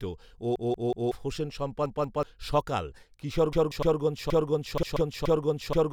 ও ইশারফ হোসেন সম্পাদিত ‘সকাল’, কিশোরগঞ্জ